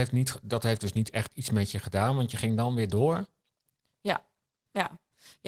heeft, niet, dat heeft dus niet echt iets met je gedaan, want je ging dan weer door. Ja, ja.